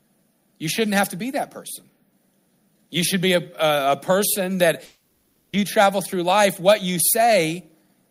You shouldn't have to be that person. You should be a, a person that travel through life, what you say